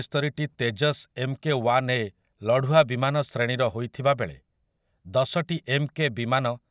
ତେସ୍ତରିଟି 'Tejas M K one A' ଲଢୁଆ ବିମାନ ଶ୍ରେଣୀର ହୋଇଥିବା ବେଳେ ଦଶଟି 'ଏମ୍ କେ' ବିମାନ